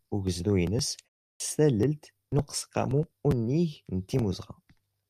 ugezdu-ines s tallelt n Ueqsqamu Unnig n Timmuzɣa.